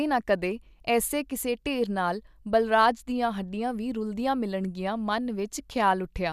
ਨਾ ਕਦੇ ਏਸੇ ਕਿਸੇ ਢੇਰ ਨਾਲ ਬਲਰਾਜ ਦੀਆਂ ਹੱਡੀਆਂ ਵੀ ਰੁਲਦੀਆਂ ਮਿਲਣਗੀਆਂ - ਮਨ ਵਿਚ ਖਿਆਲ ਉੱਠਿਆ.